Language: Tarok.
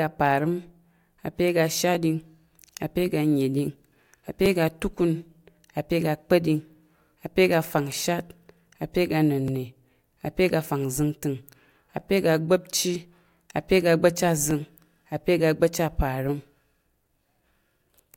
parəm, apye aga shatɗing, apye aga anəɗing, apye aga atukun, apye aga kpa̱ɗing, apye aga afangshat, apye aga anənna̱, apye aga fangzəngtəng, apye aga agba̱pchi, apye aga agba̱pchi azəng, apye aga agba̱pchi apareɲ,